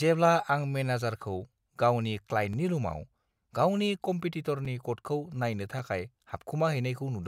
जेब्ला आं मेनेजारखौ गावनि क्लाइन्टनि रुमाव गावनि कमपेटिटरनि क'टखौ नायनो थाखाय हाबखुमाहैनायखौ